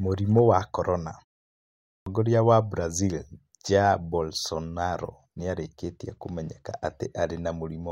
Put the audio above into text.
Mũrimũ wa Korona : Motongoria wa Brazil, Jair Bolsonaro, nĩarĩkĩtie kũmenyeka atĩ arĩ na mũrimũ